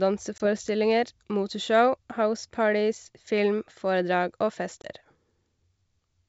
danseforestillinger, moteshow, house-parties, film, foredrag og fester!